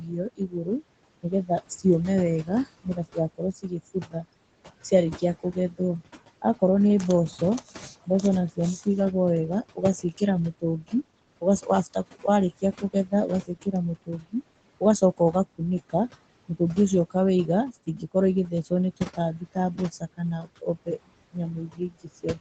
igũrũ, nĩgetha ciũme wega nĩgetha citigakorwo cĩgĩbutha cĩarĩkia kũgethwo. Akorwo nĩ mboco, mboco nacio nĩcigagwo wega ũgaciĩkĩra mũtũngi, warakia kũgetha ũgaciĩkĩra mũtũngi, ũgacoka ũgakũnĩka mũtũngi ũcio ũkawĩiga citingĩkorwo igĩthecwo nĩ tũtambi ta mbũca kana nyamũ irĩa ingĩ cio